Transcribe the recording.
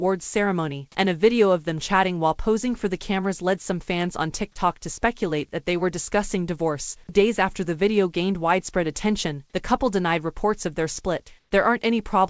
awards ceremony, and a video of them chatting while posing for the cameras led some fans on TikTok to speculate that they were discussing divorce. Days after the video gained widespread attention, the couple denied reports of their split. There aren't any problems